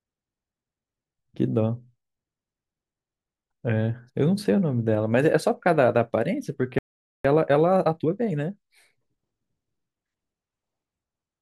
Que dó. É, eu não sei o nome dela, mas é só por causa da, da aparência, porque ela, ela atua bem, né?